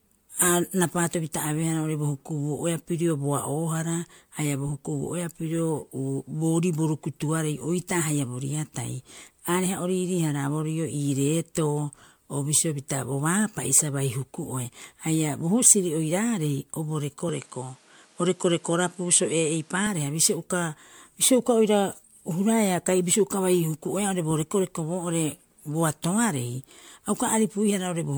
Aa rapaatopita abeehara bo hukubuu'oea pirio boa'oohara haia bo hukubuu oea pirio uu boorii bo rukutuarei oitaa haia boriatai. Aareha o riirii- haraboroa ii'oo ii reetoo, o bisio pita bo baapa'i sa bai huku'oe. Haia bo husiri oiraarei o bo rekoreko, bo rekoreko rapiu so'ee, eipaareha bisio uka- bisio uka oira huraea boatoarei, a uka aripuiharaoo'ore bo